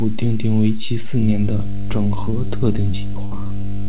订定为期四年的「整合特定计画」。